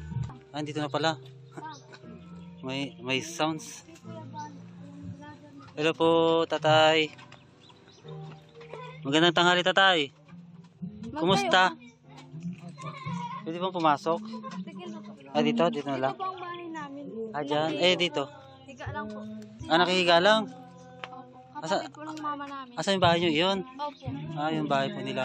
Ah, dito na pala. may may sounds. Hello po, tatay. Magandang tanghali, tatay. Kumusta? Pwede bang pumasok? Ah, dito? Dito na lang? Ito po ang bahay namin. Ah, dyan? Eh, dito. Higa lang po. Ah, nakihiga lang? Asa, Kapatid ng mama namin. Asa yung bahay nyo? Iyon? Opo. Ah, yung bahay po nila,